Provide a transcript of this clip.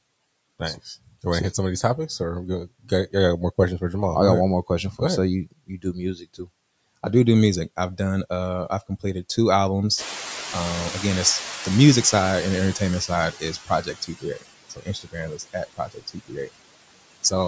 Thanks. You want to hit some of these topics, or you got, you got more questions for Jamal? I got one more question for. So you you do music too? I do do music. I've done. Uh, I've completed two albums. Um, again, it's the music side and the entertainment side is Project Two Three Eight. So Instagram is at Project Two Three Eight. So